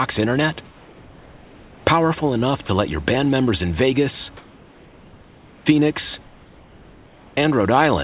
Internet? Powerful enough to let your band members in Vegas, Phoenix, and Rhode Island